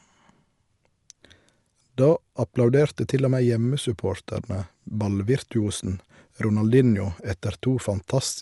Da applauderte til og med hjemmesupporterne ballvirtuosen Ronaldinho etter to fantastiske